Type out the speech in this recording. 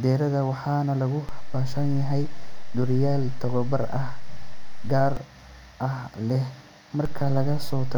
diyaaradda, waxaana loo baahan yahay duuliyayaal tababar gaar ah leh. Marka laga soo